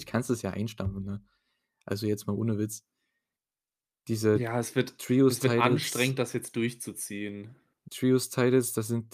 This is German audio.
kannst du es ja einstampfen. Ne? Also jetzt mal ohne Witz. Diese ja, es wird, Trios es wird anstrengend, das jetzt durchzuziehen. Trios-Titles, das sind